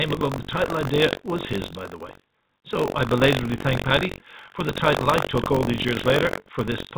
name above the title idea was his, by the way. So I belatedly thank Paddy for the title I took all these years later for this